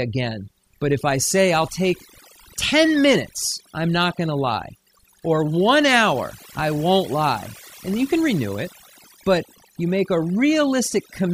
again. But if I say I'll take 10 minutes, I'm not going to lie, or one hour, I won't lie. And you can renew it, but you make a realistic